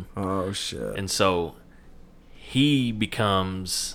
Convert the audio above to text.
Oh shit! And so he becomes